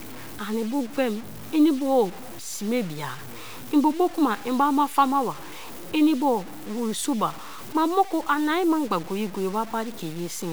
ani bu gbem mbo sme bia; mbo bo kuma mbo ama famaba; mbo woriso ba, kuma maku ani-memgba go-ye-go-ye wa bari ke ye siari,